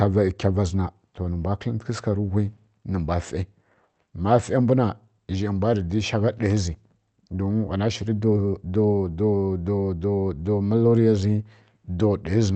ma kyava zǝ na nǝmbwa kǝlǝtǝghi sǝgha rǝghui nǝ mbwa fai ma faiya mbwu na zhai mbwa rǝ di shagha ɗaya zi do mǝloriya zi do ɗaya zǝ